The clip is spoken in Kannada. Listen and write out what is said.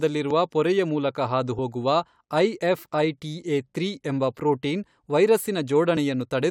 ಪೊರೆಯ ಮೂಲಕ ಹಾದುಹೋಗುವ ಐಎಫ್ಐಟಿಎ ತ್ರೀ ಎಂಬ ಪ್ರೋಟೀನ್ ವೈರಸ್ಸಿನ ಜೋಡಣೆಯನ್ನು ತಡೆದು